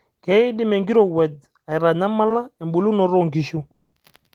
keidim enkirewuaj aitanyamala embulunto oo nkishu